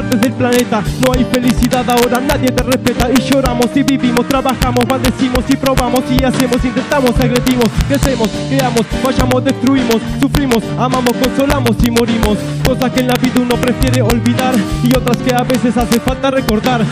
partes del planeta. No hay felicidad ahora, nadie te respeta. Y lloramos y vivimos, trabajamos, bandecimos y probamos y hacemos, intentamos, agredimos, crecemos, creamos, vayamos, destruimos, sufrimos, amamos, consolamos y morimos. Cosas que en la vida uno prefiere olvidar y otras que a veces hace falta recordar.